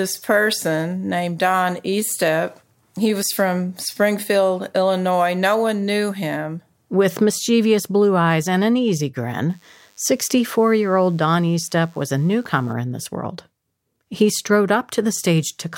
this person named Don Eastep. He was from Springfield, Illinois. No one knew him. With mischievous blue eyes and an easy grin, 64 year old Don Eastep was a newcomer in this world. He strode up to the stage to